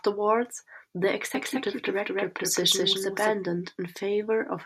Afterwards, the Executive Director position was abandoned in favor of